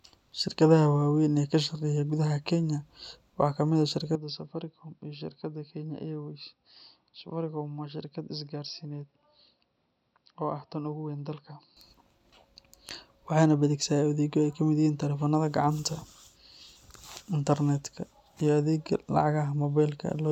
Shirkadaha waaweyn ee ka shaqeeya gudaha Kenya waxaa ka mid ah shirkadda Safaricom iyo shirkadda Kenya Airways. Safaricom waa shirkad isgaarsiineed oo ah tan ugu weyn dalka, waxaana ay bixisaa adeegyo ay ka mid yihiin taleefannada gacanta, internet-ka iyo adeegga lacagaha mobilka ah ee loo